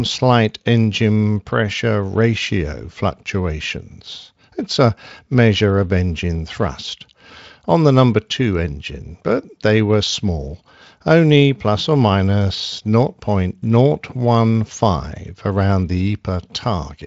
slight engine pressure ratio fluctuations. It's a measure of engine thrust on the number two engine, but they were small only plus or minus 0.015 around the EPR target.